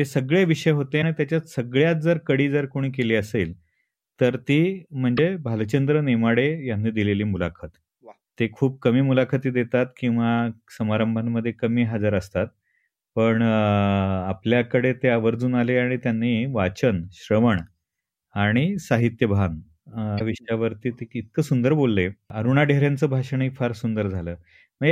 ते सगळे विषय होते आणि त्याच्यात सगळ्यात जर कडी जर कोणी केली असेल तर ती म्हणजे भालचंद्र नेमाडे यांनी दिलेली मुलाखत ते खूप कमी मुलाखती देतात किंवा समारंभांमध्ये कमी हजर असतात पण आपल्याकडे ते आवर्जून आले आणि त्यांनी वाचन श्रवण आणि साहित्यभान विषयावरती ते इतकं सुंदर बोलले. अरुणा ढेरेंचं भाषणही फार सुंदर झालं. म्हणजे